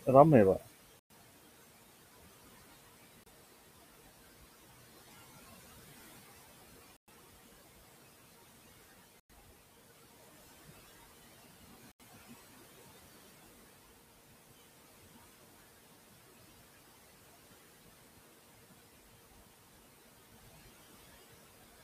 ramai Pak.